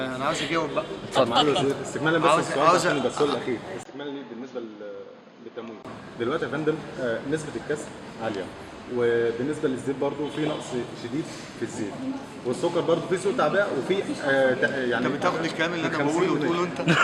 انا عايز اجاوب بقى اتفضل استكمالا بس عاوز عاوز بس السؤال الاخير استكمالا بالنسبه للتمويل دلوقتي يا فندم آه، نسبه الكسب عاليه وبالنسبه للزيت برضو في نقص شديد في الزيت والسكر برضو في سوء تعبئه وفي آه يعني انت بتاخد الكلام اللي انا بقوله وتقوله انت